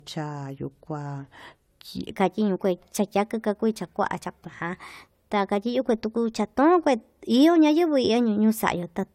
chayukua kikakiñuu kué xayaku chakui chakua ajan taka kiyuu takua tachuku, ton kue iho ñayiguo ñaxuxayio